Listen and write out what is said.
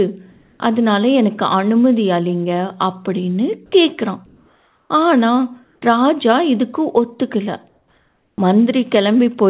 அதனால எனக்கு அனுமதி அளிங்க அப்படின்னு கேட்குறான் ஆனால் ராஜா இதுக்கு ஒத்துக்கலை மந்திரி கிளம்பி